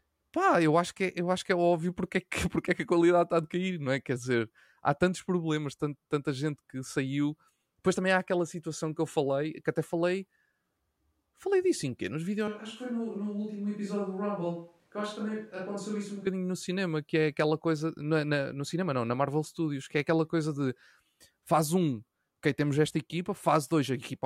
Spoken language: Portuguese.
Pá, eu acho que é, eu acho que é óbvio porque, é porque é que a qualidade está a cair, não é? Quer dizer, há tantos problemas, tant, tanta gente que saiu. Depois também há aquela situação que eu falei, que até falei. Falei disso em quê? Nos vídeos, acho que foi no, no último episódio do Rumble que eu acho que também aconteceu isso um bocadinho no cinema, que é aquela coisa, na, na, no cinema não, na Marvel Studios, que é aquela coisa de fase 1, ok, temos esta equipa, fase 2 a equipa